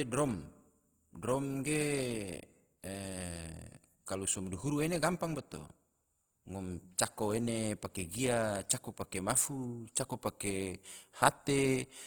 drom, drom ge kalo so madihuru ene gampang bato, ngom cako ene pake gia, cako pake mafu, cako pake hate,